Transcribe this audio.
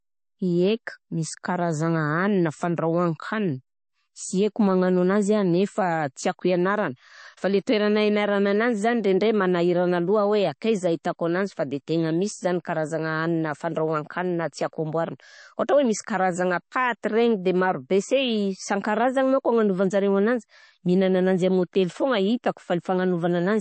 Ieka, misy karazagna hanina, fandrahoan-kanina sy haiko magnano ananzy a nefa tiako hianarana fa le toerana hianarana ananzy zany ndraindray manahirana loha hoe akaiza ahitako ananzy fa de tegna misy zany karazagna hanina, fandrahoan-kanina tiako hamboarina, ôhatra hoe misy karazagna paty regny de maro be se isan-karazany manko agnanaovanjareo ananjy, minana ananjy amin'ny hôtely foana hitako fa le fagnanaovagna ananzy